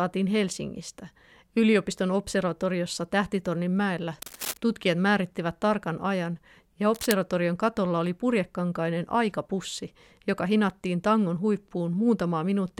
saatiin Helsingistä. Yliopiston observatoriossa Tähtitornin mäellä tutkijat määrittivät tarkan ajan ja observatorion katolla oli purjekankainen aikapussi, joka hinattiin tangon huippuun muutamaa minuuttia